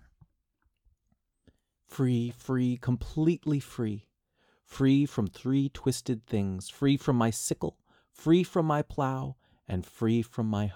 Free, free, completely free. Free from three twisted things, free from my sickle, free from my plow, and free from my